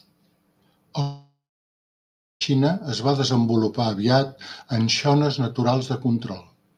Xina es va desenvolupar aviat en xones naturals de control.